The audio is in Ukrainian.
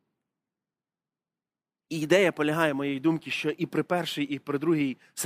І ідея полягає моєї думки, що і при першій, і при другій